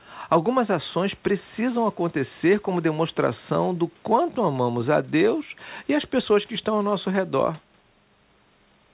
Algumas ações precisam acontecer como demonstração do quanto amamos a Deus e as pessoas que estão ao nosso redor.